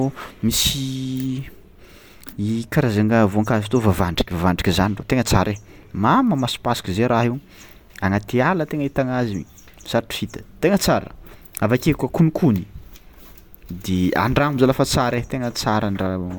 misy i karazagna voankazo tao vavandrika vavandrika zany ro tegna tsara ai, mamy mamasipasika zay raha io, agnaty ala tenga ahitagna azy io sarotro hita tegna tsara; avy ake koa konikony de andramo zalahy fa tsara ai tegna tsara andraho-